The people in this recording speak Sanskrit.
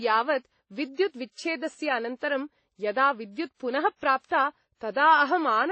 यावत् विद्युत् विच्छेदस्य अनन्तरं यदा विद्युत् पुनः प्राप्ता तदा अहं